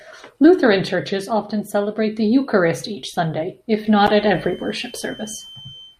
Lutheran churches often celebrate the Eucharist each Sunday, if not at every worship service.